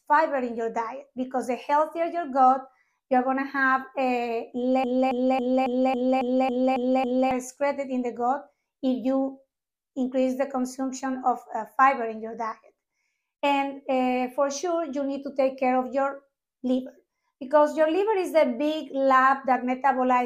fiber in your diet because the healthier your gut, you're going to have a eh, less are excreted in the gut if you increase the consumption of uh, fiber in your diet. And uh, for sure, you need to take care of your liver because your liver is the big lab that metabolizes